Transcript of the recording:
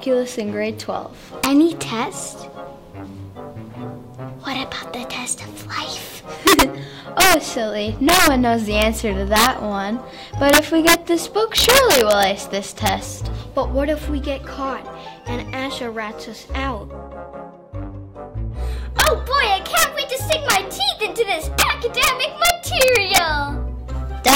in grade 12. Any test? What about the test of life? Oh, silly. No one knows the answer to that one. But if we get this book, surely we'll ace this test. But what if we get caught and Asha rats us out? Oh boy, I can't wait to sink my teeth into this academic material!